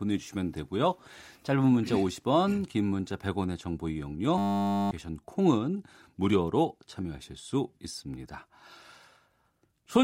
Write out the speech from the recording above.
보내주시면 되고요. 짧은 문자 50원, 긴 문자 100원의 정보 이용료, 어플리케이션 콩은 무료로 참여하실 수 있습니다.